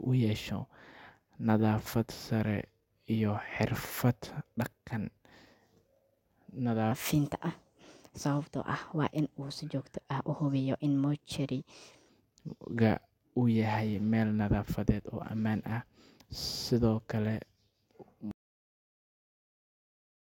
uu yeesho nadaafad sare iyo xirfad dhanka nadiifinta ah, sababtoo ah waa in uu si joogto ah u hubiyaa in mortuary-ga uu yahay meel nadaafadeed oo ammaan ah. Sifo kale in